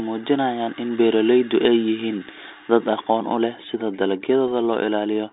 muujinayaan in beeraleydu ay yihiin dad aqoon u leh sida dalagyadooda loo ilaaliyo